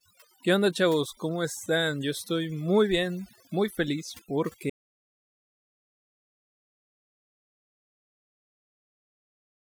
¿Qué onda chavos? ¿Cómo están? Yo estoy muy bien, muy feliz porque